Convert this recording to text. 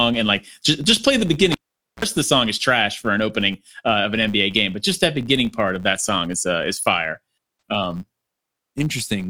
and like just, just play the beginning rest of the song is trash for an opening uh, of an nba game but just that beginning part of that song is uh, is fire um interesting